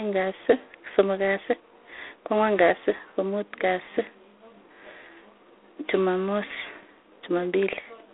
kasi, kosomok kasi, kwangwan kasii. komuut kasi, jumamos, jumambili.